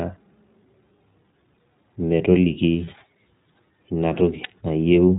metoliki inatoki nayieu